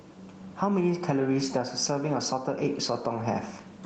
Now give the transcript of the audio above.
how many calories does a serving of salted egg sotong have